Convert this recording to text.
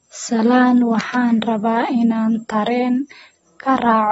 Salaan, waxaan rabaa inaan tareen ka raaco